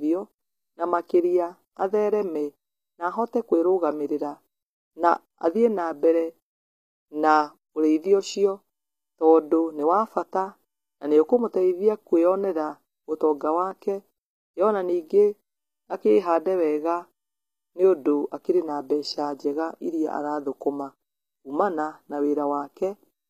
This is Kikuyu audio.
na makĩria athereme na ahote kũĩrũgamĩrĩra. Na athiĩ na mbere na ũrĩithi ũcio, tondũ nĩ wa bata na nĩũkũmũteithia kũĩyonera ũtonga wake, ĩ o na ningĩ akĩhande wega, nĩ ũndũ akĩrĩ na mbeca njega iria arathũkũma kũũmana na wĩra wake